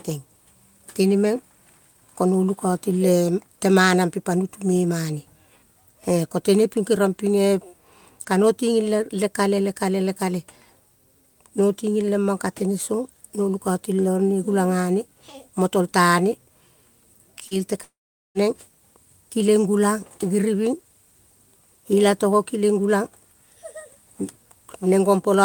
tene meng ko no lukauting le temana pe pa nutu me mane eh. Kotene ping kerong ping eh, kano tingig le kale, le kale, lekale, no tingig lemong katene song no lukauting leong ne gulang gane motol tane kel te oneng kileng gulang girivng, ilatogo kileng gulang neng gong polo